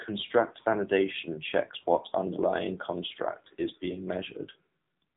Construct validation checks what underlying construct is being measured.